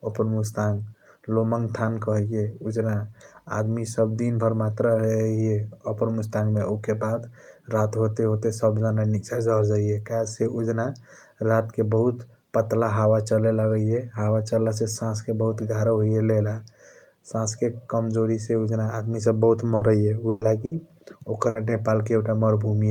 Upper Mustang Lo Manthang कहैया उजान आदमी व्यर दिन भर मात्र रहैया उप्पार मुस्ताङ मे उके बाद रात होते होते सब जाना नीच झरजाइया । कहेसे उजान रात के बहुत पतला हावा चलेलागैया हावा चलाल से सस्स के बहुत गारो होई लेयला सस्स के कमजोरी से आदमी सब बहुत मरैया ऊहएलगी ओकर नेपाल के एउटा मरभूमि